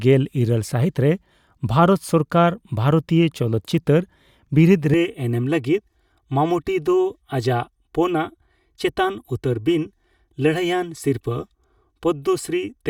ᱤᱨᱟᱹᱞ ᱥᱟᱹᱦᱤᱛ ᱨᱮ, ᱵᱷᱟᱨᱚᱛ ᱥᱚᱨᱠᱟᱨ ᱵᱷᱟᱨᱚᱛᱤᱭᱚ ᱪᱚᱞᱚᱛ ᱪᱤᱛᱟᱹᱨ ᱵᱤᱨᱤᱫ ᱨᱮ ᱮᱱᱮᱢ ᱞᱟᱹᱜᱤᱫ ᱢᱟᱢᱩᱴᱴᱤ ᱫᱚ ᱟᱡᱟᱜ ᱯᱳᱱᱟᱜ ᱪᱮᱛᱟᱱ ᱩᱛᱟᱹᱨ ᱵᱤᱱᱼᱞᱟᱹᱲᱦᱟᱹᱭᱟᱱ ᱥᱤᱨᱯᱟᱹ, ᱯᱚᱫᱢᱚᱥᱨᱤ